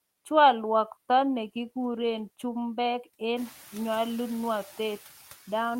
chalwakta neguren chumbeg en ngalalutikchwag Down�s